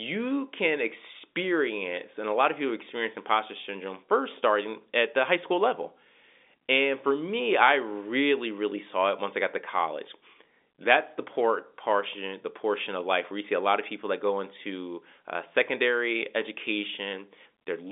you can experience, and a lot of people experience imposter syndrome first starting at the high school level. And for me, I really, really saw it once I got to college that's the port portion the portion of life where you see a lot of people that go into uh, secondary education they're